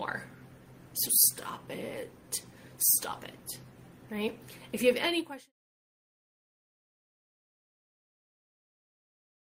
So stop it. Stop it. Right? If you have any questions on how to do that, how to do the clearing for yourself, how to identify, let me